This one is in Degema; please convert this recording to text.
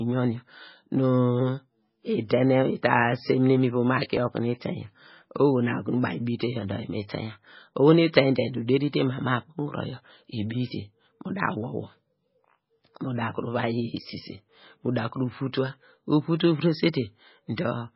uyan yor nu idenete ida senete mu ivom aki yor okunu itein yor, oho na okunu baw ibiite yor dor baw mi tari ya, oho nu iteinte dor uderi te ma mu akpunguro yor ibiite mu da wor wor, mu da kum va yi sise muda kuru vutua, uvutu viresete dor